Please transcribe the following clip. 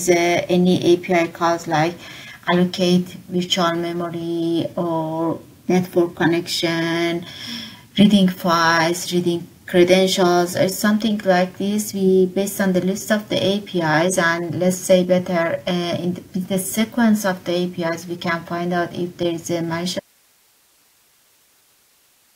uh, any api calls like allocate virtual memory or network connection, reading files, reading credentials or something like this we based on the list of the apis and let's say better uh, in the, the sequence of the apis we can find out if there is a malicious